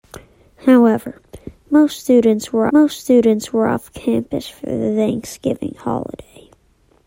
However, most students were off-campus for the Thanksgiving holiday.